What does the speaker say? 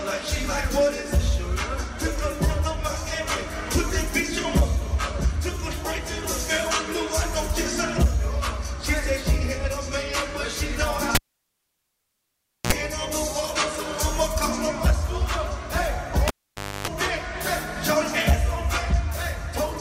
like she like what is this? Took her down on my put that bitch on Took to the She said she had a man, but she know how hand on the wall.